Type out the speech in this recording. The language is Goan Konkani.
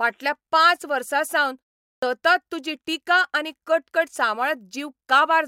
फाटल्या पांच वर्सांसावन सतत तुजी टिकाआनी कटकट सांबाळत जीव काबार